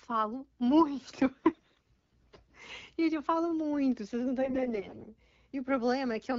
falo muito. Gente, eu falo muito, vocês não estão entendendo. E o problema é que eu